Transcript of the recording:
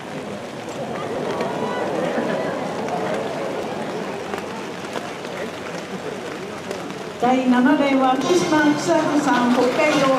第7名は福島草子さん北海道